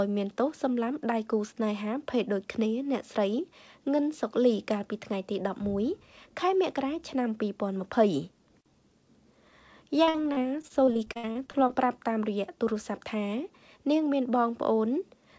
យមានទោសសម្លាប់ដៃគូស្នេហា ភេទដូចគ្នាអ្នកស្រីងិនសុកលីកាលពីថ្ងៃទី11ខែមករា ឆ្នាំ2020យ៉ាងណាសូលីកាធ្លាប់ប្រាប់តាមរយៈទូរស័ព្ទថា នាងមានបងប្អូន